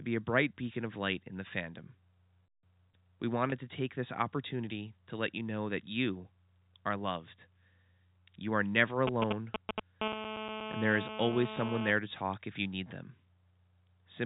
be a bright beacon of light in the fandom. We wanted to take this opportunity to let you know that you are loved. You are never alone, and there is always someone there to talk if you need them. Simply